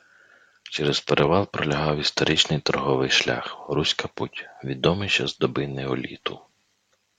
Через перевал пролягав історичний торговий шлях — Руська Путь, відомий ще з доби неоліту.